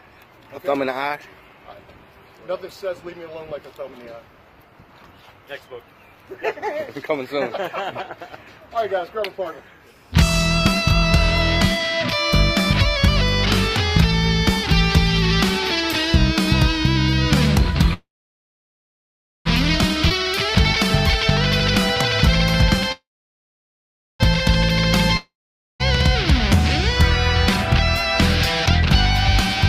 Okay? A thumb in the eye? Nothing says leave me alone like a thumb in the eye. Next book. Coming soon. All right, guys, grab a partner.